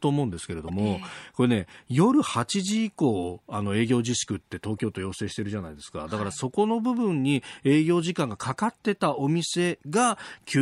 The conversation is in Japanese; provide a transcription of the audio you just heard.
と思うんですけれども、これね夜8時以降あの営業自粛って東京都要請してるじゃないですかだからそこの部分に営業時間がかかってたお店店が休